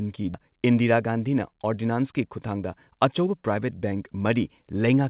ꯃꯥꯄꯟꯒꯤ ꯏꯟꯗꯤꯔꯥ ꯒꯥꯟꯙꯤꯅ ꯑꯣꯔꯗꯤꯅꯥꯟꯁꯀꯤ ꯈꯨꯠꯊꯥꯡꯗ ꯑꯆꯧꯕ ꯄ꯭ꯔꯥꯏꯚꯦꯠ ꯕꯦꯡꯛ ꯃꯔꯤ ꯂꯩꯉꯥꯛꯀꯤ